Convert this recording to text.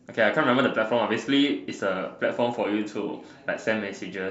okay I can't remember the platform basically its a platform for you to like send messages